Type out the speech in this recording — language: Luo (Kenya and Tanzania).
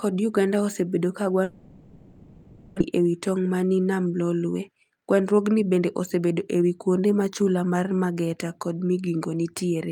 kod Uganda osebedo ka gwandore e wi tong mani nam Lolwe. Gwanrwogni bende osebedo ewi kuonde ma chula mar Mageta kod Migingo nitiere.